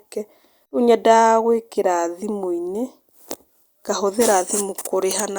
Rĩu nyendaga gwĩkĩra thimũ-inĩ, ngahũthĩra thimũ kũrĩha